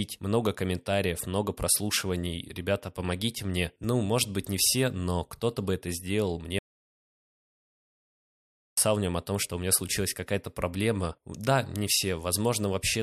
много комментариев, много прослушиваний, ребята, помогите мне. Ну, может быть, не все, но кто-то бы это сделал, мне написал в нем о том, что у меня случилась какая-то проблема, да, не все, возможно, вообще